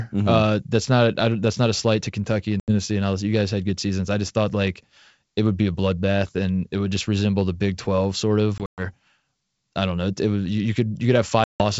Mm-hmm. Uh, that's not a, I, that's not a slight to Kentucky and Tennessee and all this. You guys had good seasons. I just thought like it would be a bloodbath and it would just resemble the Big 12 sort of where I don't know. It was you, could you could have five losses